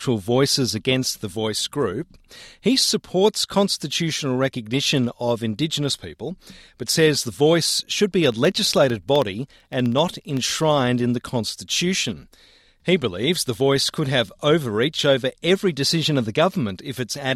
Voices Against the Voice group. He supports constitutional recognition of Indigenous people, but says the voice should be a legislated body and not enshrined in the Constitution. He believes the voice could have overreach over every decision of the government if it's added